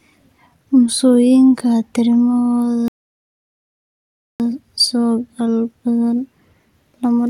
Mosaika trisomy sagal badanaa lama